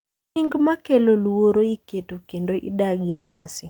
Nying’ ma kelo luoro iketo kendo idagi nyasi.